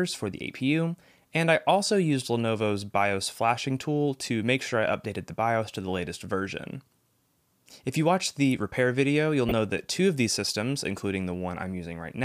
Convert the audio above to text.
for the APU, and I also used Lenovo's BIOS flashing tool to make sure I updated the BIOS to the latest version. If you watch the repair video, you'll know that two of these systems, including the one I'm using right